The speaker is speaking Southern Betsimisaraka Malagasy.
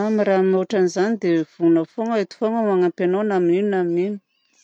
amin'ny ohatran'izany dia vonona foana aho eto foana aho hanampy anao na amin'ny inona na amin'ny inona.